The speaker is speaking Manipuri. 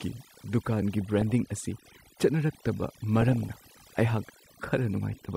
ꯗꯨꯀꯥꯟꯒꯤ ꯕ꯭ꯔꯥꯟꯗꯤꯡ ꯑꯁꯤ ꯆꯠꯅꯔꯛꯇꯕ ꯃꯔꯝꯅ ꯑꯩꯍꯥꯛ ꯈꯔ ꯅꯨꯡꯉꯥꯏꯇꯕ